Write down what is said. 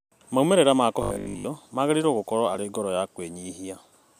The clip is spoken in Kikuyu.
Maumĩrĩra ma kũherithio magĩrĩirwo gũkorwo arĩ ngoro ya kwĩnyihia